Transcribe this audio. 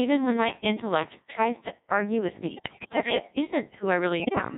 even when my intellect tries to argue with me that it isn't who I really am.